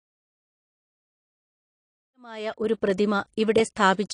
മഹാവീരന്‍റെ പ്രൗഢഗംഭീരമായ ഒരു പ്രതിമ ഇവിടെ സ്ഥാപിച്ചിട്ടുണ്ട്.